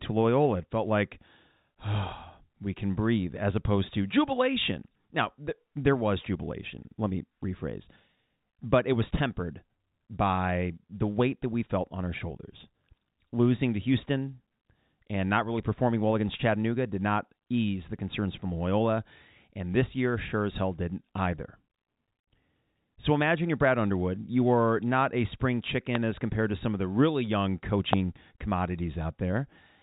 to Loyola. It felt like oh, we can breathe as opposed to jubilation. Now, th- there was jubilation. Let me rephrase. But it was tempered by the weight that we felt on our shoulders. Losing to Houston and not really performing well against Chattanooga did not ease the concerns from Loyola, and this year sure as hell didn't either. So imagine you're Brad Underwood. You are not a spring chicken as compared to some of the really young coaching commodities out there.